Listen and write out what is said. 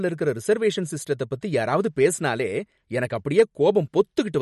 இருக்கிற ரிசர்வேஷன் சிஸ்டத்த பத்தி யாராவது பேசுனாலே எனக்கு அப்படியே கோபம் பொத்துக்கிட்டு